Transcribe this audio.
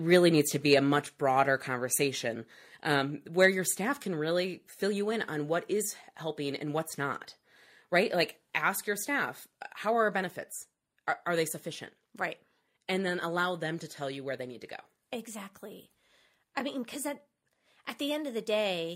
really needs to be a much broader conversation um, where your staff can really fill you in on what is helping and what's not. Right. Like ask your staff, How are our benefits? Are, are they sufficient? Right. And then allow them to tell you where they need to go. Exactly. I mean, because at, at the end of the day,